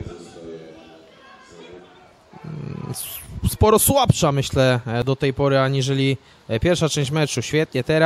sporo słabsza, myślę, e, do tej pory, aniżeli e, pierwsza część meczu. Świetnie,